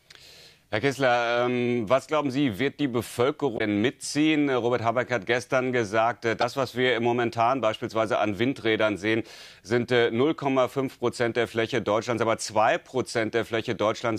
Herr Kessler, ähm, was glauben Sie, wird die Bevölkerung denn mitziehen? Äh, Robert Habeck hat gestern gesagt, äh, das, was wir momentan beispielsweise an Windrädern sehen, sind 0,5 äh, Prozent der Fläche Deutschlands, aber 2 Prozent der Fläche Deutschlands